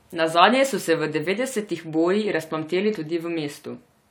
Nazadnje so se v devetdesetih boji razplamteli tudi v mestu.